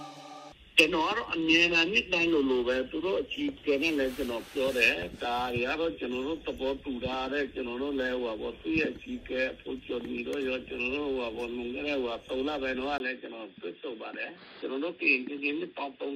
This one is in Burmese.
ကျွန်တော်ကတော့အမြဲတမ်းနှစ်တိုင်းလိုလိုပဲသူတို့အကြီးကျယ်နဲ့လည်းကျွန်တော်ပြောတယ်ဒါတွေကတော့ကျွန်တော်တို့သဘောတူတာတဲ့ကျွန်တော်တို့လည်းဟိုပါဘောသူ့ရဲ့အကြီးကျယ်ဖို့ကျွန်တော်တို့ရောကျွန်တော်တို့ဟိုပါဘောငုံကြတဲ့ဟိုပါသုံးလပဲတော့လည်းကျွန်တော်ပြစ်ဆုံးပါတယ်ကျွန်တော်တို့ပြင်ပြင်နဲ့ပေါင်းပေါင်း